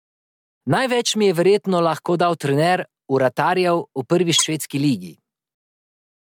Največ mi je verjetno lahko dal trener vratarjev v prvi švedski ligi.